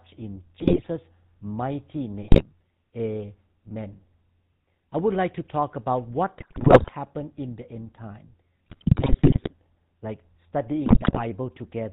in Jesus' mighty name. Amen. I would like to talk about what will happen in the end time. This is like studying the Bible together,